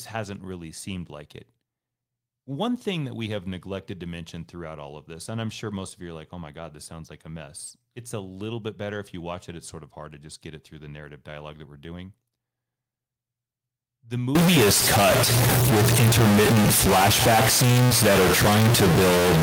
hasn't really seemed like it. One thing that we have neglected to mention throughout all of this, and I'm sure most of you are like, oh my God, this sounds like a mess. It's a little bit better if you watch it. It's sort of hard to just get it through the narrative dialogue that we're doing. The movie is cut with intermittent flashback scenes that are trying to build the